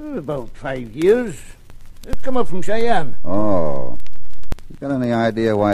Uh, about five years. I uh, come up from Cheyenne. Oh. You got any idea why